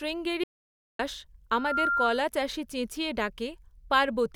শ্রীঙ্গেরি আমাদের কলা চাষী চেঁচিয়ে ডাকে, পার্বতী!